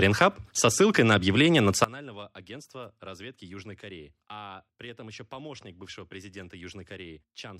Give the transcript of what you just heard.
Ренхаб со ссылкой на объявление Национального агентства разведки Южной Кореи. А при этом еще помощник бывшего президента Южной Кореи Чан